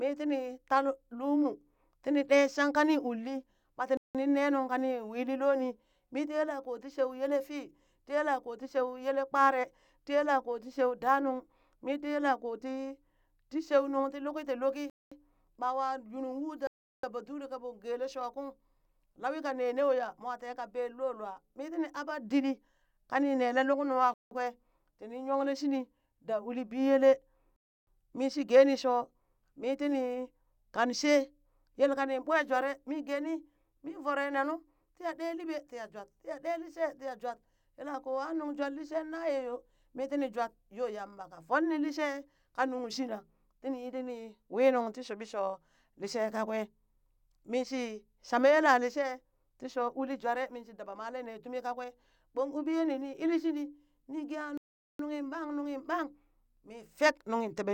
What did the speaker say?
Mi tini ta lumu tini dee shanka nii ulli ɓa tini nee nuŋ kani ni wili loni, mii ti yeke koo tii sheu yele fii ti yele koo ti sheu yele kparee tii yela koo ti sheu daa nuŋ mii tii yekoo tii ti shew nuŋ ti luki ti luki, ɓawa yuunung wuu daa batuti ka ɓoo geele sho kun lawee ka nee neu ya mo tee ka be loo lua mi tini aɓa didɗi kani nele luk nungha kwee tinin nyongle shinii daa uli biyele min shii geeni shoo mitini kan shee yel kanin ɓwe jware mi geeni min voroo nenuu tiya ɗee liɓee ɓaa tiya jwat tiya ɗee lishee tiya jwat yela koo aa nuŋ jwar lishen naye yoo mii tini ɗee tini jwat yoo yamba fole lishee kanung shina tini yi tini wee nuŋ ti sheɓi shoo lishee kawee min shi shamee yela lishee ti shoo uli jware ni, min shi daba male ne tumi kakwe, ɓon u ɓiye ni nin shi ili shini, ni ge aa nunghin ɓaan nunghin ɓaan, mi fek nunghin taɓe